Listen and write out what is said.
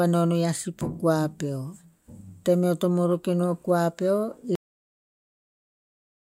vano no yiah si po kua peo. Tem eo to morok keno kua peo, ir